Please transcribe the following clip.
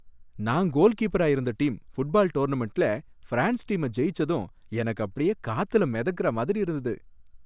நான் கோல்கீப்பரா இருந்த டீம் ஃபுட்பால் டோர்னமன்டுல ஃபிரான்ஸ் டீம ஜெயிச்சதும் எனக்கு அப்படியே காத்துல மிதக்குற மாதிரி இருந்தது